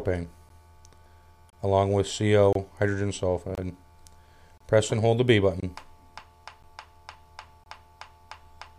propane, along with CO, hydrogen sulfide, press and hold the B button.